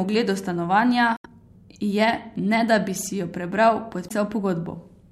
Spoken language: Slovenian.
ogledu stanovanja je, ne da bi si jo prebral, podpisal pogodbo.